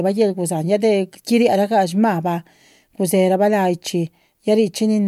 bah guéhel gudzáhan ya del giriah ra shmáha bah, gudzéherabah láha yih chxí ya richxí nin